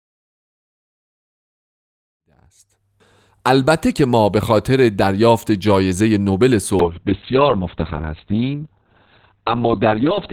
به آن افتخار می کنیم معاهده است البته که ما به خاطر دریافت جایزه نوبل صلح بسیار مفتخر هستیم اما دریافت